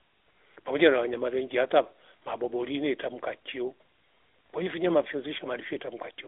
pamoja na wanyama vengi hata maboborime tamka kiiyo kwaiv vinyama mafyozisha marifyo tamka chopo